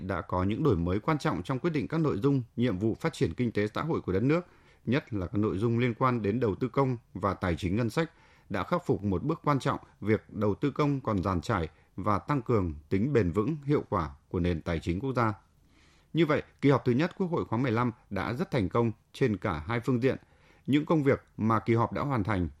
đã có những đổi mới quan trọng trong quyết định các nội dung, nhiệm vụ phát triển kinh tế xã hội của đất nước, nhất là các nội dung liên quan đến đầu tư công và tài chính ngân sách, đã khắc phục một bước quan trọng việc đầu tư công còn giàn trải và tăng cường tính bền vững, hiệu quả của nền tài chính quốc gia. Như vậy, kỳ họp thứ nhất Quốc hội khóa 15 đã rất thành công trên cả hai phương diện. Những công việc mà kỳ họp đã hoàn thành –